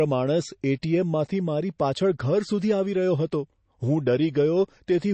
માણસ એટીએમમાંથી મારી પાછળ ઘર સુધી આવી રહ્યો હતો. હું ડરી ગયો તેથી